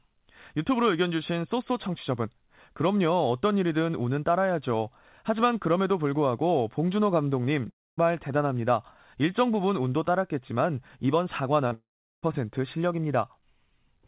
유튜브로 의견 주신 소소 청취자분. 그럼요, 어떤 일이든 우는 따라야죠. 하지만 그럼에도 불구하고 봉준호 감독님 정말 대단합니다. 일정 부분 운도 따랐겠지만 이번 사관왕은 100% 실력입니다.